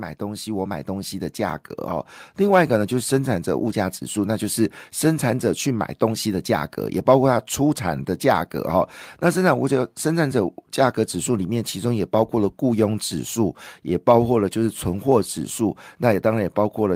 买东西我买东西的价格哦；另外一个呢，就是生产者物价指数，那就是生产者去买东西的价格，也包括它出产的价格哦。那生产物价生产者价格指数里面，其中也包括了雇佣指数，也包括了就是存货指数，那也当然也包括了